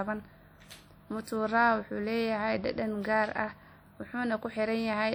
gaaban. Mutura wuxuu leeyahay dhadhan gaar ah wuxuuna ku xiran yahay